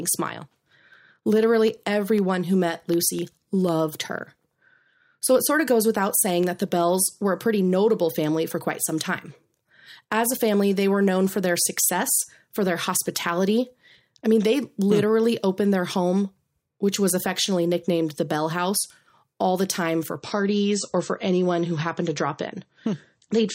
smile. Literally everyone who met Lucy loved her. So it sort of goes without saying that the Bells were a pretty notable family for quite some time. As a family, they were known for their success, for their hospitality. I mean, they hmm. literally opened their home, which was affectionately nicknamed the Bell House, all the time for parties or for anyone who happened to drop in. Hmm. They'd